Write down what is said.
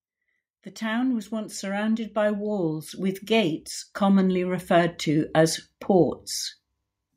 The town was once surrounded by walls with gates commonly referred to as 'ports'.